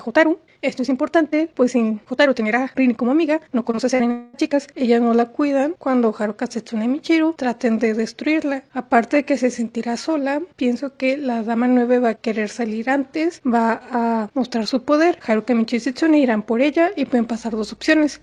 Jotaro. Esto es importante, pues sin Jotaro tener a Rini como amiga, no conoce a Serena chicas, ella no la cuidan cuando Haruka y Michiru traten de destruirla. Aparte de que se sentirá sola, pienso que la Dama 9 va a querer salir antes, va a mostrar su poder, Haruka Michiru y Setsune irán por ella y pueden pasar dos opciones,